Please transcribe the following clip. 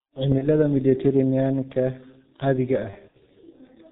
Cimilada Mediterranean-ka caadiga ah